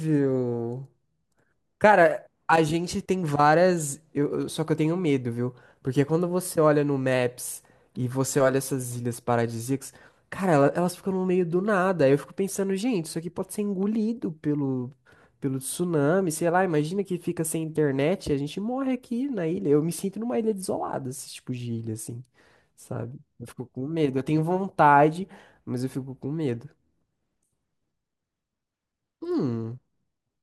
Incrível! Cara, a gente tem várias. eu- eu- só que eu tenho medo, viu? Porque quando você olha no Maps e você olha essas ilhas paradisíacas, cara, ela- elas ficam no meio do nada. Aí eu fico pensando, gente, isso aqui pode ser engolido pelo, pelo tsunami, sei lá. Imagina que fica sem internet e a gente morre aqui na ilha. Eu me sinto numa ilha desolada, esse tipo de ilha, assim, sabe? Eu fico com medo. Eu tenho vontade, mas eu fico com medo. Hum.